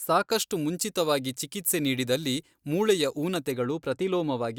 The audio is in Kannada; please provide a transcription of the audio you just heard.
ಸಾಕಷ್ಟು ಮುಂಚಿತವಾಗಿ ಚಿಕಿತ್ಸೆ ನೀಡಿದಲ್ಲಿ, ಮೂಳೆಯ ಊನತೆಗಳು ಪ್ರತಿಲೋಮವಾಗಿ